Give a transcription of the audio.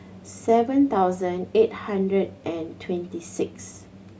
seven thousand eight hundred and twenty sixth